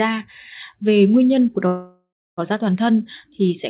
da. Về nguyên nhân của đỏ da toàn thân thì sẽ